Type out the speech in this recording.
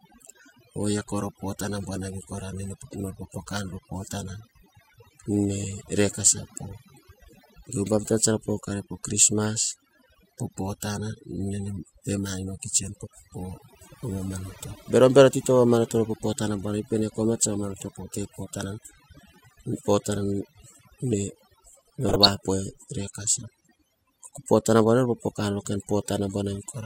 oyia o potana buanavi. Popoka nor o potana na tsunan poh. Hubam bon tsara poka ere po krismas, pemanin vakits enu po vamanoto berobero ti to mamanoto po potana buanavi pene pene vamanotonu po potana ne rekasa poh. Oyia oh potana buanavi. En mosina, kene davuts ka anei. Vei tane nene pe u enu pekas. Hubam taba nene pe u enu pa mamatopo o tua. O tua tsene tete nu ka imbi ka an ei. Pekas nene manin ove rovanu ame en mosina, tetenu en mosina kene imbi ka davuts ka